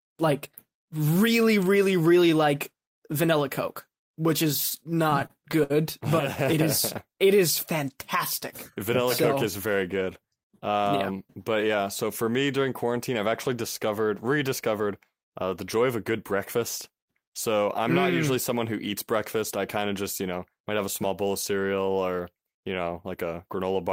like really really really like vanilla Coke, which is not good, but it is it is fantastic. Vanilla so, Coke is very good. Um, yeah. But yeah, so for me during quarantine, I've actually discovered, rediscovered uh, the joy of a good breakfast. So I'm mm. not usually someone who eats breakfast. I kind of just, you know, might have a small bowl of cereal or, you know, like a granola